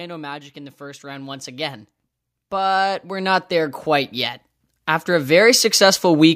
Magic in the first round once again. But we're not there quite yet. After a very successful